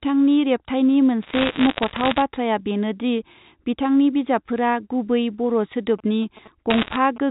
बिथांनि रेबथाइनि मोनसे मख थाव बाथ्राया बेनादि बिथांनि बिजाबफोरा गुबै बर सोदोबनि गंफा